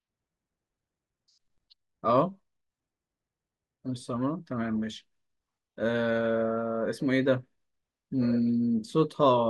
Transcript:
اه مش سمرة تمام ماشي آه... اسمه ايه ده مم، صوتها